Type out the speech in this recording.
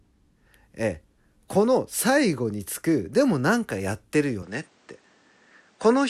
ええ。この最後につく、でもなんかやってるよねって。この